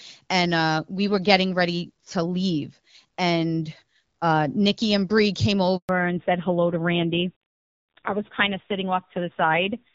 and uh, we were getting ready to leave. And uh, Nikki and Brie came over and said hello to Randy. I was kind of sitting off to the side